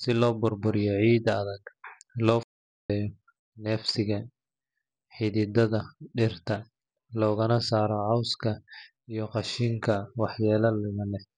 si loo burburiyo ciidda adag, loo fududeeyo neefsiga xididdada dhirta, loogana saaro cawska iyo xashiishka waxyeellada leh.